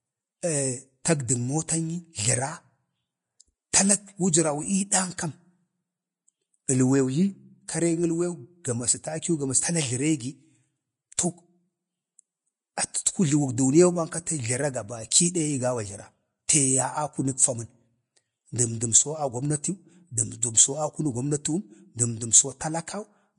tagdən motan yi jləra, tala wujəruu ii dankam, alwewu yi karen əlwew ga masə takiw ga masə tala jləree gi, to atətku jləwəg dumiyau ba kate jləra gabaki daya jlera tee yaye dək lək əkfa nəm, dən əmdəmso kunəg gomnatiw dən əmdəmso talakaw